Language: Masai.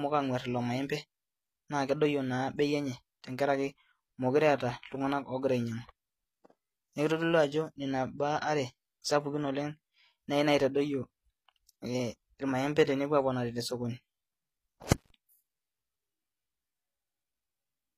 kumok ang'uarr lelo maembe naa kiaku kedoyio naa bei enye tenkarake mekure eeta iltung'anak ogira ainyiang'u niaku kitodolu ajo nena imbaa are sapukin oleng nai naitadoyio eh irmaembe tenepuo aponari tesokoni[pause'].